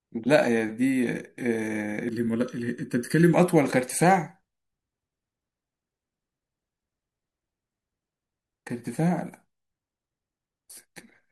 لا هي دي آه، الهيمالا اله- انت بتتكلم اطول كارتفاع كارتفاع لا